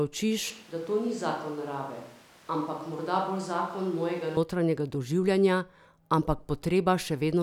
naučiš, da to ni zakon narave, ampak morda bolj zakon mojega notranjega doživljanja, ampak potreba še vedno